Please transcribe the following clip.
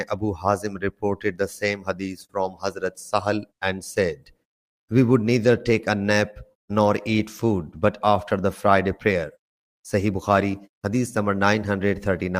Abu Hazim reported the same hadith from Hazrat Sahal and said, We would neither take a nap nor eat food but after the Friday prayer. Sahih Bukhari, hadith number 939.